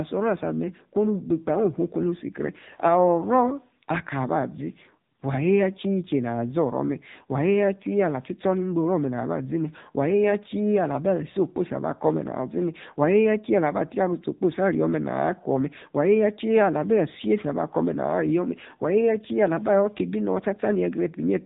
asi oro ame', kunu be ikpang ong fu kun sikra. Oro, aka ba zi, wa yeiya tsi ke' naah zoro me. Wa yeiya tsi, aliachi chor ni'ngboru oor me' naa' zi oro me'. Wa ye, ya tsi alia tsitsor ning boru oor me na zi me. Wa yeiya tsi alabila Asi okposi abakor me' nawor azi me. Wa yeiya tsi alabi'a atiarutsi okposi arior me', onung na woor azi me. Wa yeiya tsi alabila tia ara Asi okposi arior me na kworme hla ye ya tsi alabir sofia bakor me naawonyo ayo melala ye ya Asi alaba your nimbicnor toa ni yegra epa inyiyi